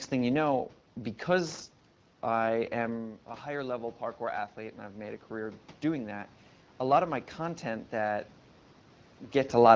thing you know, because I am a higher level parkour athlete and I've made a career doing that, a lot of my content that gets a lot